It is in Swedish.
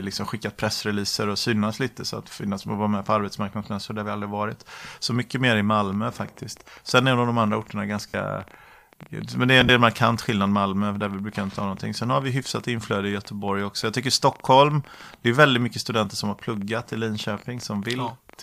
liksom skickat pressreleaser och synas lite så att finnas och vara med på arbetsmarknadsmässor där vi aldrig varit. Så mycket mer i Malmö faktiskt. Sen är de andra orterna ganska men det är, det är en markant skillnad Malmö, där vi brukar inte ha någonting. Sen har vi hyfsat inflöde i Göteborg också. Jag tycker Stockholm, det är väldigt mycket studenter som har pluggat i Linköping som vill ja.